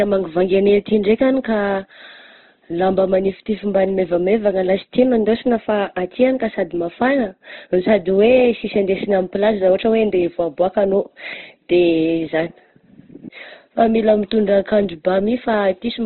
hamangivangy anay aty ndraiky any ka lamba manifitify mbamin'ny maivamaivana lasity no indesagna fa aty any ka sady mafagna no sady hoe sisy andesigna amy plazy raha ohatra hoe handeha hivoàboàka anao, de zagny. Fa mila mitondra akanjo ba my fa aty